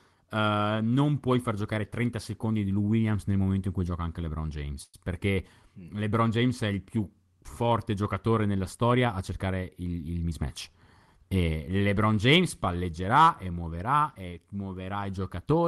uh, non puoi far giocare 30 secondi di Lou Williams nel momento in cui gioca anche LeBron James. Perché mm. LeBron James è il più forte giocatore nella storia a cercare il, il mismatch e LeBron James palleggerà e muoverà e muoverà i giocatori